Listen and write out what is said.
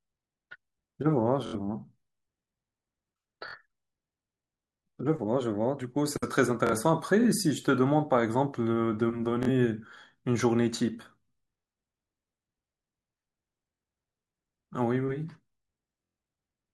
Je vois, je vois. Je vois, je vois. Du coup, c'est très intéressant. Après, si je te demande, par exemple, euh, de me donner une journée type. Ah oui, oui.